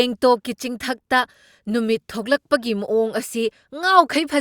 ꯒꯦꯡꯇꯣꯛꯀꯤ ꯆꯤꯡꯊꯛꯇ ꯅꯨꯃꯤꯠ ꯊꯣꯛꯂꯛꯄꯒꯤ ꯃꯋꯣꯡ ꯑꯁꯤ ꯉꯥꯎꯈꯩ